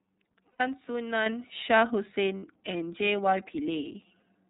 Tan Soo Nan Shah Hussain and J Y Pillay